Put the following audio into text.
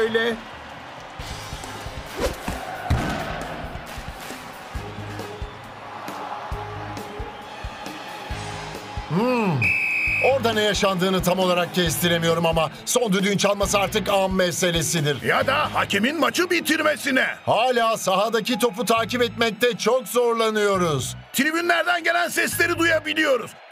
böyle? Hmm. Orada ne yaşandığını tam olarak kestiremiyorum ama son düdüğün çalması artık an meselesidir. Ya da hakemin maçı bitirmesine. Hala sahadaki topu takip etmekte çok zorlanıyoruz. Tribünlerden gelen sesleri duyabiliyoruz